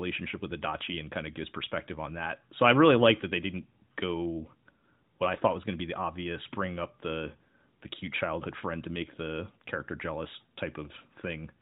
relationship with Adachi and kind of gives perspective on that. So I really liked that they didn't go what I thought was going to be the obvious bring up the the cute childhood friend to make the character jealous type of thing